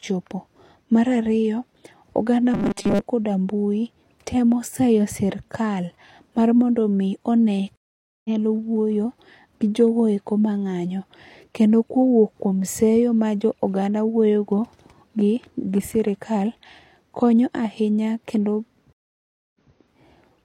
chopo. Mar ariyo, oganda matiyo koda mbui temo sayo sirkal mar mondo mi one ginyalo wuoyo gi joko eko ma nganyo. Kendo kowuok kuom seyo ma jo oganda wuoyo go gi sirkal, konyo ahinya kendo